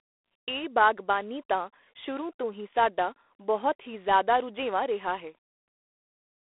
ਇਹ ਬਾਗ਼ਬਾਨੀ ਤਾਂ ਸ਼ੁਰੂ ਤੋਂ ਹੀ ਸਾਡਾ ਬਹੁਤ ਹੀ ਜ਼ਿਆਦਾ ਰੁਝੇਵਾਂ ਰਿਹਾ ਹੈ